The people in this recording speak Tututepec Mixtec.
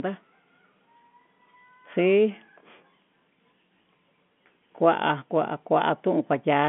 xii, kua kua kuntaya